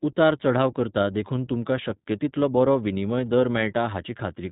उतार चढाव करता देखून तुमकां शक्य तितलो बरो विनिमय दर मेळटा हाची खात्री